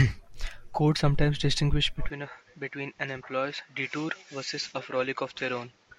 Courts sometimes distinguish between an employee's "detour" versus "a frolic of their own".